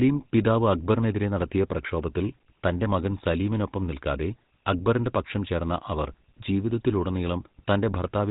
പിതാവ് അക്ബറിനെതിരെ നടത്തിയ പ്രക്ഷോഭത്തിൽ തന്റെ മകൻ സലീമിനൊപ്പം നിൽക്കാതെ അക്ബറിന്റെ പക്ഷം ചേർന്ന അവർ ജീവിതത്തിലുടനീളം തന്റെ ഭർത്താവിനോട്